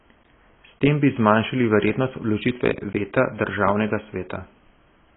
S tem bi zmanjšali verjetnost vložitve veta državnega sveta.